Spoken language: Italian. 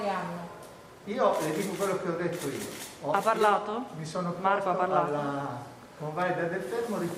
hanno? Io le dico quello che ho detto io. Ho, ha parlato? mi sono Marco ha parlato. Alla convalida del fermo